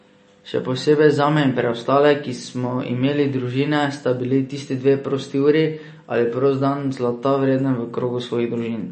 Še posebej zame in preostale, ki smo imeli družine, sta bili tisti dve prosti uri ali prosti dan, zlata vreden v krogu svojih družin.